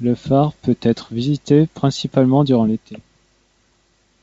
Le phare peut être visité, principalement durant l'été.